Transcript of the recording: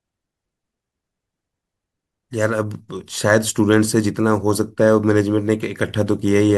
यार अब शायद स्टूडेंट से जितना हो सकता है मैनेजमेंट ने इकट्ठा तो किया ही है